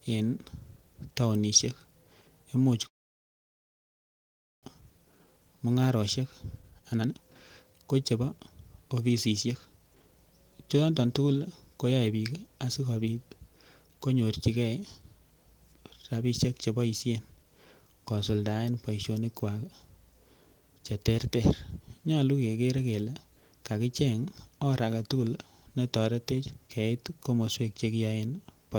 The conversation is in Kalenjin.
en taonisiek. Imuch mung'arosiek anan ko chebo ofisishek choton tugul koyae biik asikobit konyorji ge rabishek che boisiien kosuldaen boisionik kwak che terter. Nyolu kegere kele kagicheng or age tugul ne toretech keit komoswek che kiboisien.